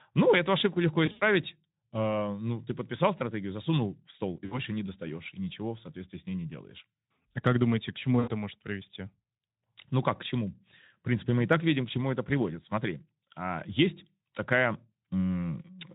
Ну, эту ошибку легко исправить. Э, ну, ты подписал стратегию, засунул в стол и больше не достаешь, и ничего в соответствии с ней не делаешь. А как думаете, к чему это может привести? Ну как, к чему? В принципе, мы и так видим, к чему это приводит. Смотри, а, есть такая,